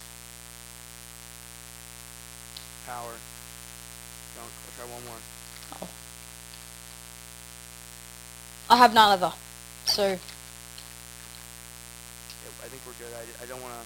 Power. Junk. I'll try one more. Oh. I have none leather. So it, I think we're good. I, I don't want to.